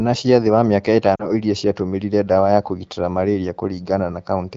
Ciana cia thĩ wa mĩaka ĩtano iria ciatũmĩrire dawa ya kũgitĩra malaria kũringana na kauntĩ